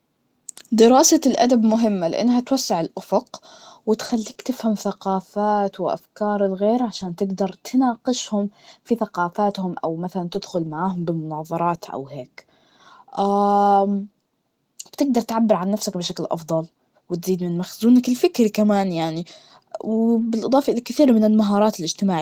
دراسة الأدب مهمة, لأنها توسع الأفق, وتخليك تفهم ثقافات وأفكار الغير عشان تقدر تناقشهم في ثقافاتهم, أو مثلاً تدخل معاهم بمناظرات أو هيك, تجدر تعبر عن نفسك بشكل أفضل, وتزيد من مخزونك الفكري كمان يعني, وبالإضافة لكثير من المهارات الإجتماعية.